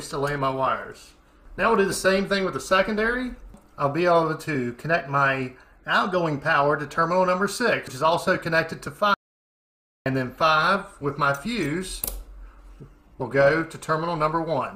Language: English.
to lay my wires. Now we'll do the same thing with the secondary. I'll be able to connect my outgoing power to terminal number 6, which is also connected to 5, and then 5 with my fuse will go to terminal number one.